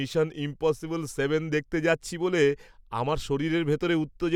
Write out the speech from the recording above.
mission impossible seven দেখতে যাচ্ছি বলে আমার শরীরের ভিতরে উত্তেজনা